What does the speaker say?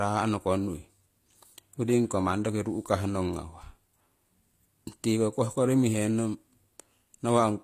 raahnoko nui urigniiko manni ru'kaha nong ngawah tiko kohkori mehenong nawa' ong